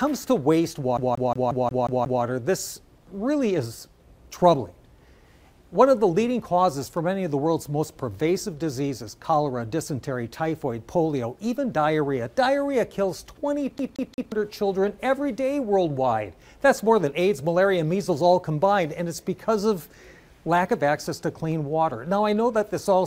comes to wastewater, this really is troubling one of the leading causes for many of the world's most pervasive diseases cholera, dysentery, typhoid, polio, even diarrhea. Diarrhea kills 2,200 children every day worldwide. That's more than AIDS, malaria, and measles all combined, and it's because of lack of access to clean water. Now, I know that this all